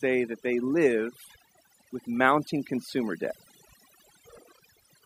say that they live with mounting consumer debt.